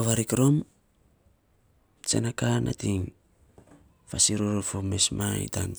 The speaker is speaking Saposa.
varik rom, sen na ka nating fasiru ror mes mangai tan